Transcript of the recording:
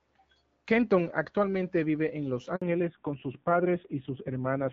Kenton actualmente vive en Los Ángeles con sus padres y sus hermanas